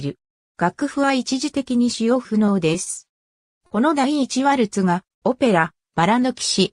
る。楽譜は一時的に使用不能です。この第1ワルツがオペラ、バラの騎士、